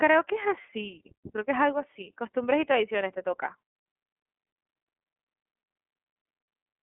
creo que es así. Yo creo que es algo así. Costumbres y tradiciones te toca.